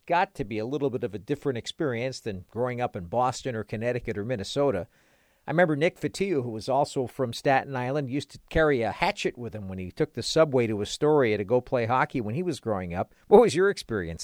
got to be a little bit of a different experience than growing up in Boston or Connecticut or Minnesota. I remember Nick Fotiu, who was also from Staten Island, used to carry a hatchet with him when he took the subway to Astoria to go play hockey when he was growing up. What was your experience